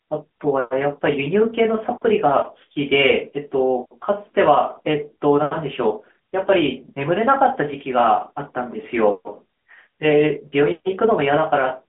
あとは、やっぱり輸入系のサプリが好きで、えっと、かつては、えっと、なんでしょう。やっぱり眠れなかった時期があったんですよ。で、病院に行くのも嫌だからっ